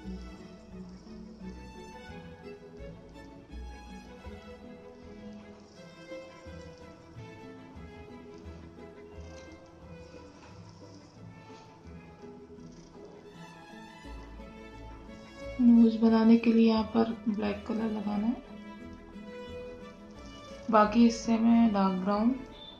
knows बनाने के लिए यहाँ पर ब्लैक कलर लगाना है बाकी हिस्से में डार्क ब्राउन